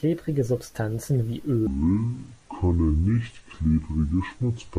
klebrige Substanzen wie Öl können nicht klebrige